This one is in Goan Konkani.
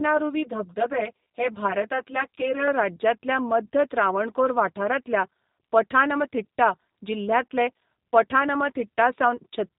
धबधबे हे भारतांतल्या केरळ राज्यांतल्या मध्य त्रावणकोर वाठारांतल्या पठानमथिट्टा जिल्ह्यांतले पठानमथिट्टासावन छत्तीस